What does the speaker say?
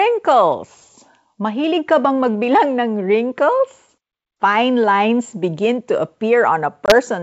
Wrinkles! Mahilig ka bang magbilang ng wrinkles? Fine lines begin to appear on a person's